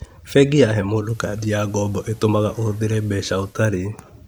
Bengi yahe mũndũ kandi ya ngombo ĩtũmaga ũhũthĩre mbeca ũtarĩ